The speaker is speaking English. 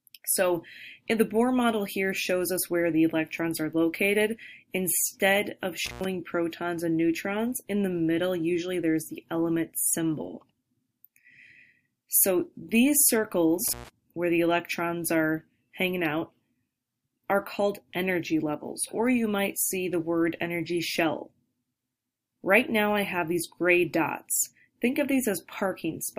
So the Bohr model here shows us where the electrons are located. Instead of showing protons and neutrons, in the middle usually there's the element symbol. So these circles where the electrons are hanging out are called energy levels, or you might see the word energy shell. Right now I have these gray dots. Think of these as parking